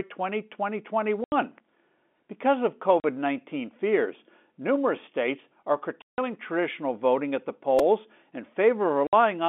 20, 2021. Because of COVID 19 fears, numerous states are curtailing traditional voting at the polls in favor of relying